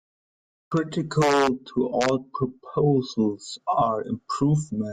Critical to all proposals are improvements